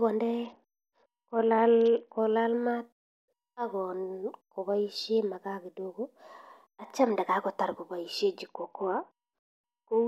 kondee kolal mat akobaishen Maka kidogo akitya kotar kobaishen en chikokoa kous